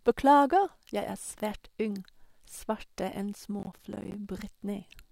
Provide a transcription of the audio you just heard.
Beklager, jeg er svært ung, svarte en småflau Britney.